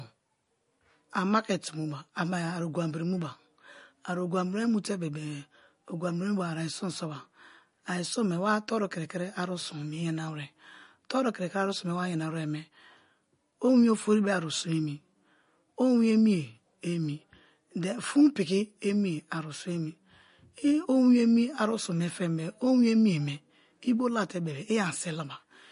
ai market muba a ogan biri muba a oganbirime mute be-e oganbiri me bo arusun soba, arusume wa turu kiri-kui arusum mie yanawere, owin ofori be arusum emi owin oni ye me i bo larte be-e i ani seleba